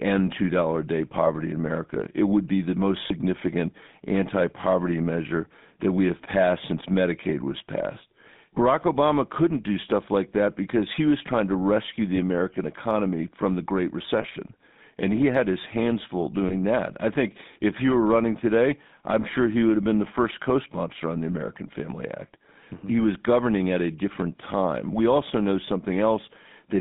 end $2 a day poverty in America. It would be the most significant anti poverty measure that we have passed since Medicaid was passed. Barack Obama couldn't do stuff like that because he was trying to rescue the American economy from the Great Recession and he had his hands full doing that. I think if you were running today, I'm sure he would have been the first co-sponsor on the American Family Act. Mm-hmm. He was governing at a different time. We also know something else that